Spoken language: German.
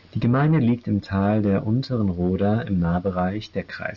Die Gemeinde liegt im Tal der unteren Roda im Nahbereich der